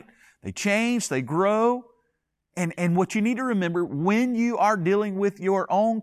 They change, they grow. And, and what you need to remember when you are dealing with your own